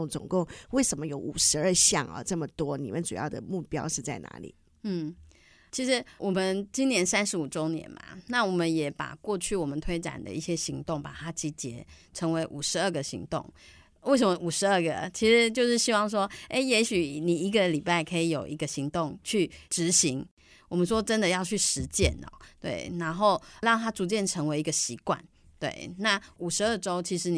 总共为什么有五十二项啊？这么多，你们主要的目标是在哪里？嗯，其实我们今年三十五周年嘛，那我们也把过去我们推展的一些行动，把它集结成为五十二个行动。为什么五十二个？其实就是希望说，诶，也许你一个礼拜可以有一个行动去执行。我们说真的要去实践哦，对，然后让它逐渐成为一个习惯。对，那五十二周，其实